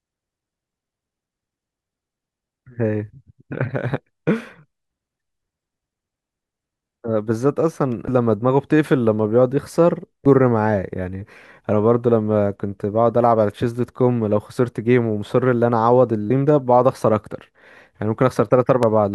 ايوه آه، بالذات اصلا لما دماغه بتقفل لما بيقعد يخسر بتجر معاه يعني انا برضو لما كنت بقعد العب على تشيز دوت كوم لو خسرت جيم ومصر ان انا اعوض التقييم ده بقعد اخسر اكتر يعني ممكن اخسر 3 4 بعض